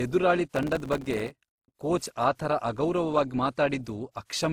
ಎದುರಾಳಿ ತಂಡದ್ ಬಗ್ಗೆ ಕೋಚ್ ಆ ಥರ ಅಗೌರವವಾಗ್ ಮಾತಾಡಿದ್ದು ಅಕ್ಷಮ್ಯ.